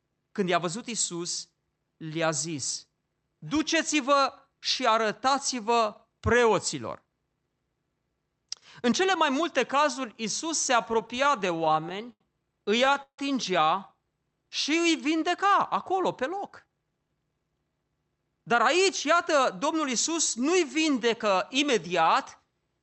când i-a văzut Isus, le-a zis, duceți-vă și arătați-vă preoților. În cele mai multe cazuri, Isus se apropia de oameni, îi atingea și îi vindeca acolo, pe loc. Dar aici, iată, Domnul Isus nu-i vindecă imediat,